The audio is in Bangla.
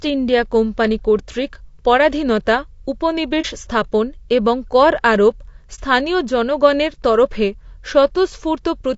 ইন্ডিয়া কোম্পানি কর্তৃক, পরাধীনতা, উপনিবেশ স্থাপন এবং কর আরোপ, স্থানীয় জনগণের তরফে স্বতঃস্ফূর্ত